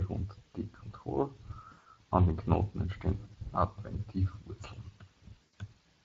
drehrund, dick und hohl, an den Knoten entstehen Adventivwurzeln.